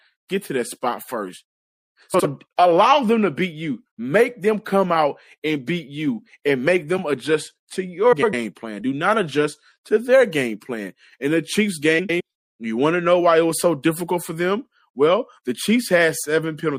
get to that spot first. So allow them to beat you. Make them come out and beat you and make them adjust to your game plan. Do not adjust to their game plan. In the Chiefs game, you want to know why it was so difficult for them? Well, the Chiefs had seven